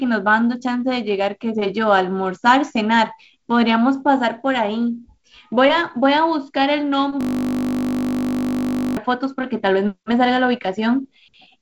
que nos va dando chance de llegar, qué sé yo, a almorzar, cenar. Podríamos pasar por ahí. Voy a, voy a buscar el nombre fotos porque tal vez me salga la ubicación